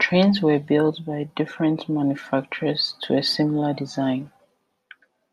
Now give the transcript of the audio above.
trains were built by different manufacturers to a similar design.